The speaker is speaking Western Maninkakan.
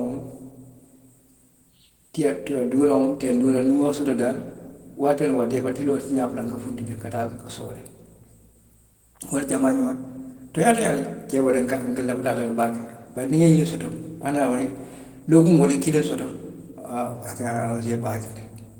duŋ. tiya, tiya duuraŋo, tiya duuraŋo niŋ nŋa wo soto daali waatoo doo deefuwaa siiňaa fula nka funti ka taa soo., nka soo le. wo jamaa jamaa. Tooňaa tooňaa ceeboo, nlafita a la le baake. Bari niŋ nŋa ňiŋ ne soto, hani lookuŋ, nŋa kiliŋ soto. aa, a ka n aransee baake le.